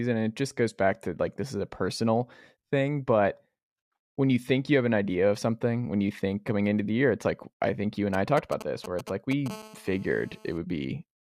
season, and it just goes back to like this is a personal thing, but when you think you have an idea of something, when you think coming into the year, it's like I think you and I talked about this, where it's like we figured it would be